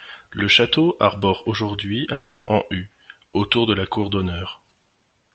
Le château arbore aujourd'hui un en U, autour de la cour d'honneur.